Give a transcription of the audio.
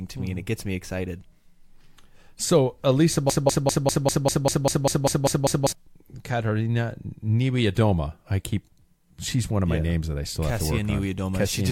to me, and it mm. gets me excited. So Elisa Katarina Niewiadoma. I keep. She's one of my yeah. names that I still Cassia have to work Niewiadoma. Cassia She just